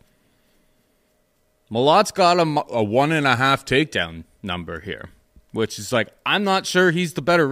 malott has got a, a one and a half takedown number here, which is like I'm not sure he's the better